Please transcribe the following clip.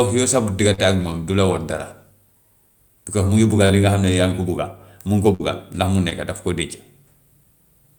yow sa diggante ak moom du la wan dara, because mu ngi bugg li nga xam ne yaa ngi ko bugga, mu ngi ko bugga, ndax mu nekk daf koo denca.